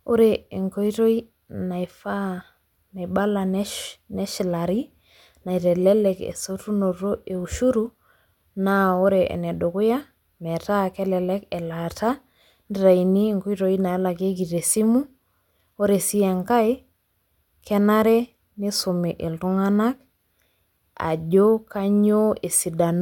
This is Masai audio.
ore enkoitoi naifaa, naibala neshilari naitelelk esotunoto e ushuru. naa ore ene dukuya metaa kelelek elaata, nitayuni inkoitoi naalakieki te simu, ore sii enkae kenare nisumi iltunganak ajo kainyioo esidano,